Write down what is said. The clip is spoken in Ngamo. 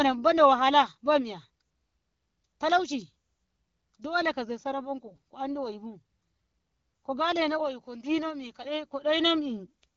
bono banda wahala bai miya talauci dole ko sara bonko ko andi oyubu ko galeno oyu ko dinommi- ko denommi-